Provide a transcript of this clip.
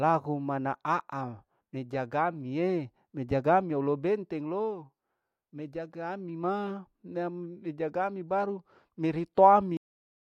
laku mana aau mi jaga mie mi jagami oulou bentengo me jaga ami ma neam mi jagami, baru miritoami